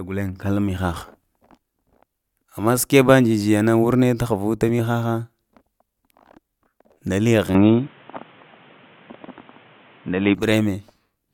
guten al mihahan ama ske ba zhi zə yana wurna ta hvtuta mihaha nda li i hngi ndali ɓremi